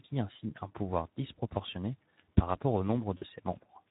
acquit ainsi un pouvoir disproportionné par rapport au nombre de ses membres.